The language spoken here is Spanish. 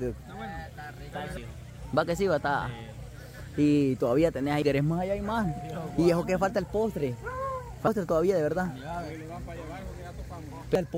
bueno. Está excelente, Va que sí, va, está. Y todavía tenés ahí querés más, allá hay más. y es que falta el postre. postre todavía, de verdad. el